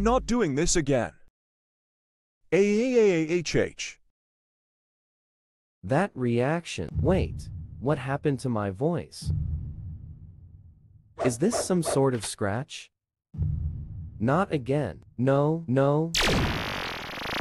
not doing this again. A-A-A-H-H. That reaction. Wait, what happened to my voice? Is this some sort of scratch? Not again. No, no.